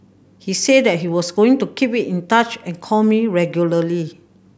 he said that he was going to keep it in touch and call me regularly